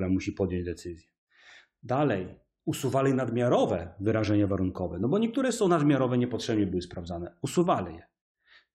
musi podjąć decyzję. Dalej, usuwali nadmiarowe wyrażenia warunkowe, no bo niektóre są nadmiarowe, niepotrzebnie były sprawdzane. Usuwali je.